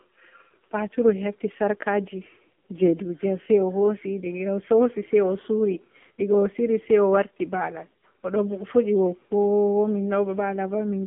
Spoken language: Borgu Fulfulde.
paturu hefti sarkaji je dujjel se o hoosi diga o hoosi se o suuri. Diga o suuri se o waarti baala o ɗo fuɗɗi wookugo min nami baala ba min